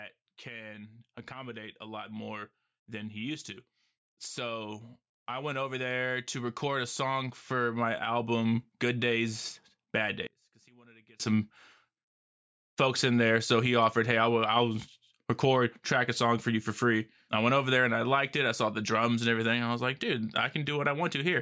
can accommodate a lot more than he used to. So I went over there to record a song for my album Good Days, Bad Days, because he wanted to get some folks in there. So he offered, hey, I will, I'll record, track a song for you for free. I went over there and I liked it. I saw the drums and everything. I was like, dude, I can do what I want to here.